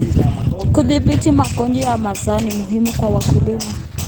Kudhibiti magonjwa ya mazao ni muhimu kwa wakulima.